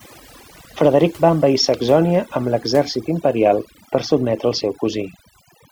Frederic va envair Saxònia amb l'exèrcit imperial per sotmetre el seu cosí.